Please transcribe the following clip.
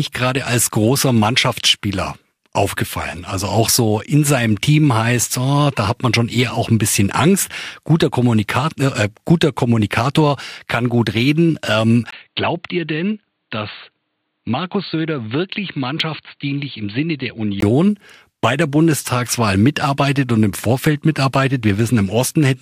nicht gerade als großer Mannschaftsspieler aufgefallen. Also auch so in seinem Team heißt, oh, da hat man schon eher auch ein bisschen Angst. Guter Kommunikator, äh, äh, guter Kommunikator kann gut reden. Ähm, glaubt ihr denn, dass Markus Söder wirklich mannschaftsdienlich im Sinne der Union bei der Bundestagswahl mitarbeitet und im Vorfeld mitarbeitet. Wir wissen, im Osten hätten